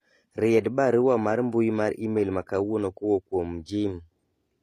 ried barua mar mbui mar email ma kawuono kowuok kuom Jim